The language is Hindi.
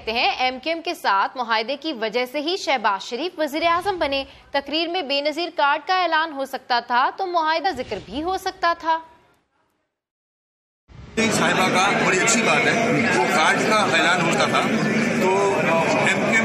हैं एम क्यू एम के साथ माहदे की वजह से ही शहबाज शरीफ वजी अजम बने तकरीर में बेनज़ीर कार्ड का ऐलान हो सकता था तो माहदे का जिक्र भी हो सकता था साहिबा का बड़ी अच्छी बात है वो कार्ड का ऐलान हो सकता था तो एम